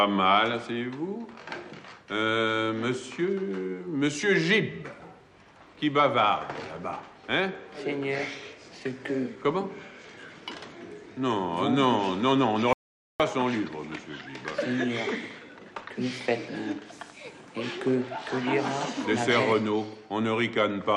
mal, asseyez-vous. Euh, monsieur. Monsieur Gib, qui bavarde là-bas, hein Seigneur, c'est que. Comment Non, oh non, non, non, on ne pas son livre, monsieur Gib. Seigneur, que faites-vous Et que, que lire Laissez Renaud, on ne ricane pas,